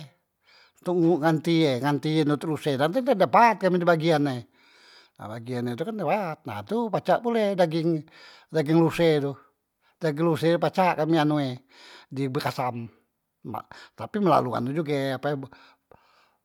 ntuk nganti e, nganti e nutut ruse, nanti de ye dapat bagian e nah bagian ne kan dapat, nah tu pacak pule dageng, dageng ruse tu dageng ruse pacak kami anu e di bekasam, mak tapi melalui anu juge ape pee